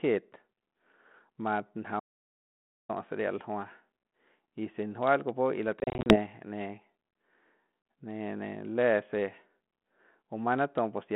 liljit mat njaung matuꞌu saria ljua y si njual kupu y latejei ne ne ne ne le se bumang natu pus